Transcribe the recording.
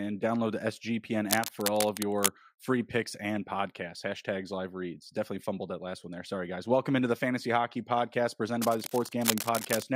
and download the SGPN app for all of your free picks and podcasts. Hashtags live reads. Definitely fumbled that last one there. Sorry guys. Welcome into the Fantasy Hockey Podcast presented by the Sports Gambling Podcast